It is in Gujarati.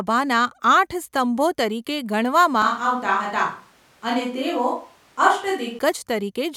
આઠ સ્તંભો તરીકે ગણવામાં આવતા હતા અને તેઓ અષ્ટદિગ્ગજ તરીકે